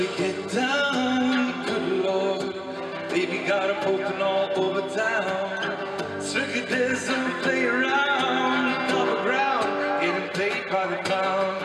get down, good lord Baby got a poking all over town Circuit there's and play around Double ground, getting paid by the pound